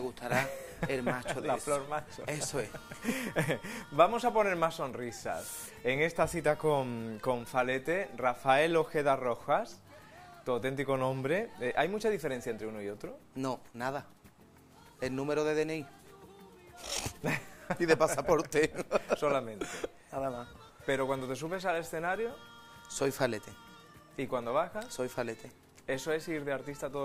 gustará el macho de La flor macho. Eso es. Vamos a poner más sonrisas. En esta cita con, Falete, Rafael Ojeda Rojas, tu auténtico nombre. Eh, ¿Hay mucha diferencia entre uno y otro? No, nada. El número de DNI. y de pasaporte. Solamente. Nada más. Pero cuando te subes al escenario... Soy Falete. ¿Y cuando bajas? Soy Falete. ¿Eso es ir de artista todo